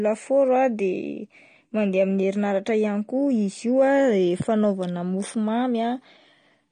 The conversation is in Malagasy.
lafaoro ah de mandeha amin'ny herinaratra ihany koa, izy io ah de fanaovana mofomamy